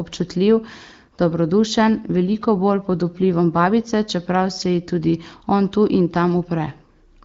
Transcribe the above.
občutljiv, dobrodušen, veliko bolj pod vplivom babice, čeprav se ji tudi on tu in tam upre.